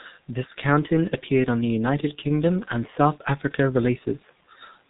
This count-in appeared on the United Kingdom and South Africa releases,